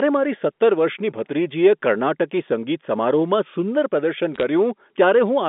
મારી સત્તર વર્ષની ભત્રીજીએ કર્ણાટકી સંગીત સમારોહમાં સુંદર પ્રદર્શન કર્યું ત્યારે હું